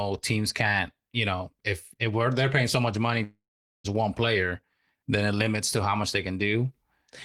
teams can't. You know, if if we're, they're paying so much money one player, then it limits to how much they can do.